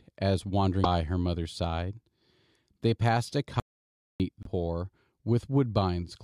as wandering by her mother's side. They passed a cottage, neat poor, with woodbines